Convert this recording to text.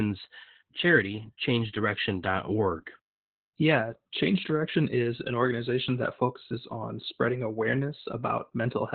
charity, changedirection.org. Yeah, Change Direction is an organization that focuses on spreading awareness about mental